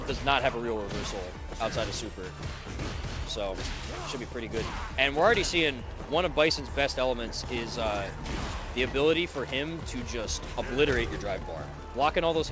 does not have a real reversal outside of super. So should be pretty good. And we're already seeing one of Bison's best elements is uh, the ability for him to just obliterate your drive bar. Blocking all those